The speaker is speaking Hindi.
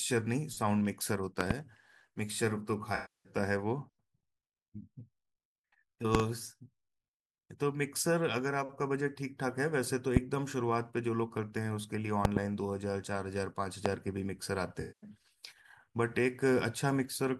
नहीं साउंड मिक्सर होता है मिक्सचर तो खाया जाता है वो तो तो मिक्सर अगर आपका बजट ठीक ठाक है वैसे तो एकदम शुरुआत पे जो लोग करते हैं उसके लिए ऑनलाइन दो हजार चार हजार पांच हजार के भी मिक्सर आते बट एक अच्छा मिक्सर